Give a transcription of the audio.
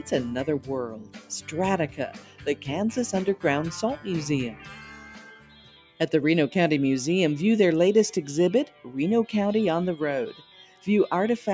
It's another world, Strataca, the Kansas Underground Salt Museum. At the Reno County Museum, view their latest exhibit, Reno County on the Road. View artifacts